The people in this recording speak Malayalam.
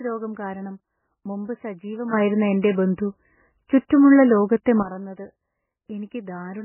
രോഗം കാരണം മുമ്പ് സജീവമായിരുന്ന എന്‍റെ ബന്ധു ചുറ്റുമുള്ള ലോകത്തെ മറന്നത് എനിക്ക് ദാരുണമായി